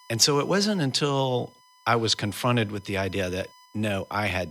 and so it wasn't until I was confronted with the idea that no, I had